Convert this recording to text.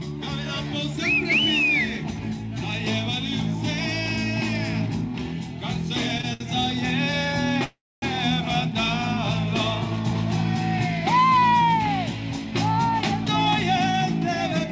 Ali nam povsem prepisi, najevali se, kad se je zajeli.